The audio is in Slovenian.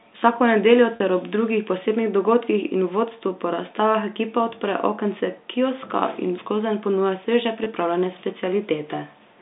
Vsako nedeljo ter ob drugih posebnih dogodkih in vodstvu po razstavah ekipa odpre okence kioska in skozenj ponuja sveže pripravljene specialitete.